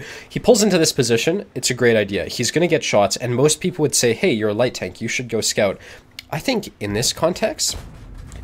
he pulls into this position. It's a great idea. He's going to get shots, and most people would say, hey, you're a light tank. You should go scout. I think in this context,